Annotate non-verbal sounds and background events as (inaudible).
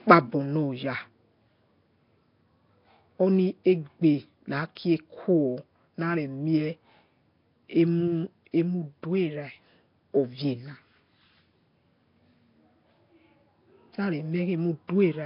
ekpabonoya ha oniregbe raki ekuwori nare mie emu du ero oviena (noise) nare mie emidurah